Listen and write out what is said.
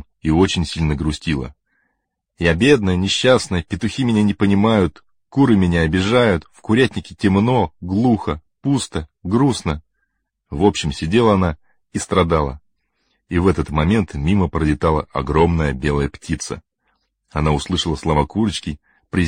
и очень сильно грустила. Я бедная, несчастная, петухи меня не понимают, куры меня обижают, в курятнике темно, глухо, пусто, грустно. В общем, сидела она и страдала. И в этот момент мимо пролетала огромная белая птица. Она услышала слова курочки